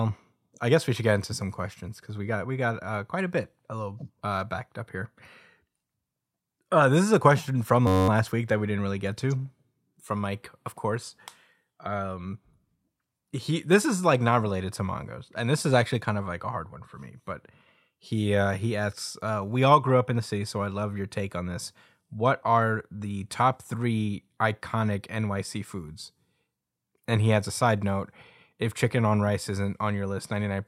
I guess we should get into some questions because we got we got uh, quite a bit a little uh, backed up here. Uh, this is a question from last week that we didn't really get to, from Mike, of course. Um, he this is like not related to mangoes, and this is actually kind of like a hard one for me. But he uh, he asks, uh, "We all grew up in the city, so I love your take on this. What are the top three iconic NYC foods?" And he adds a side note: If chicken on rice isn't on your list, ninety nine